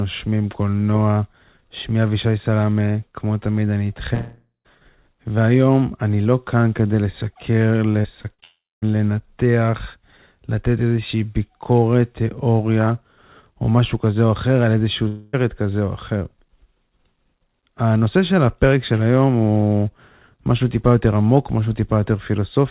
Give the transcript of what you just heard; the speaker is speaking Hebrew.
נושמים קולנוע. שמי אבישי סלאמה, כמו תמיד אני איתכם. והיום אני לא כאן כדי לסקר, לסכם, לנתח, לתת איזושהי ביקורת, תיאוריה, או משהו כזה או אחר על איזשהו סרט כזה או אחר. הנושא של הפרק של היום הוא משהו טיפה יותר עמוק, משהו טיפה יותר פילוסופי,